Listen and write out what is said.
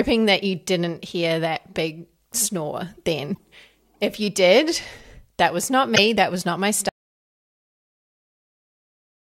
hoping that you didn't hear that big snore then. If you did, that was not me. That was not my stomach.